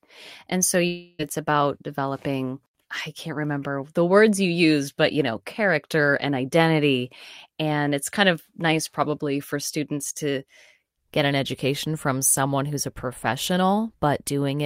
and so you it's about developing i can't remember the words you used but you know character and identity and it's kind of nice probably for students to get an education from someone who's a professional but doing